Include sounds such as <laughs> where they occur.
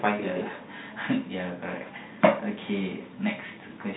ya <laughs> ya correct okay next